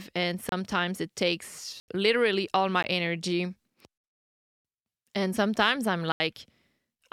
and sometimes it takes literally all my energy. And sometimes I'm like,